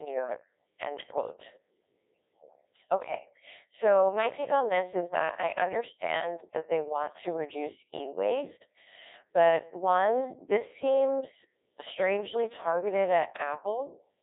in Europe. End quote. Okay, so my take on this is that I understand that they want to reduce e waste, but one, this seems strangely targeted at Apple,